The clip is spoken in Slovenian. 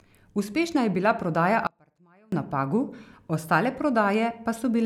Uspešna je bila prodaja na Pagu, ostale prodaje pa so